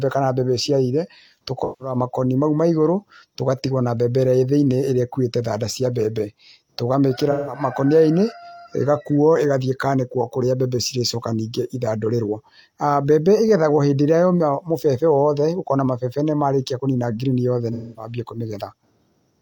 mbere kana harĩa mbembe ĩciarĩire, tũkonũra makoni mau ma igũrũ, tũgatigwo na mbembe ĩrĩa ĩ thĩiniĩ ĩrĩa ĩkuĩte thanda cia mbembe. Tũkamĩkĩra makũnia-inĩ, ĩgakuo, ĩgathiĩ ĩkanĩkwo kũrĩa mbembe irĩcoka ningĩ ithandũrĩrwo. Mbembe ĩgethagwo hĩndĩ ĩrĩa yoma mũbebe moothe ũkona mabebe nĩ marĩkia kũnina ngirini yothe wambie kũmĩgetha.